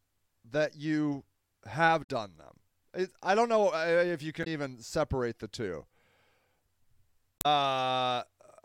that you have done them? It, I don't know uh, if you can even separate the two. Uh, I